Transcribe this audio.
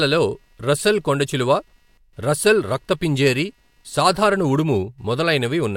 Russell కొండచిలువ, Russell రక్త పింజేరి, సాధారణ ఉడుము మొదలైనవి